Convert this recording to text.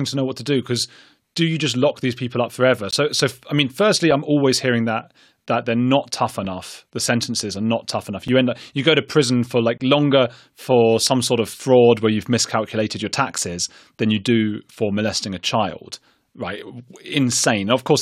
to know what to do because do you just lock these people up forever? So, so I mean, firstly, I'm always hearing that that they're not tough enough. The sentences are not tough enough. You end up you go to prison for like longer for some sort of fraud where you've miscalculated your taxes than you do for molesting a child right insane of course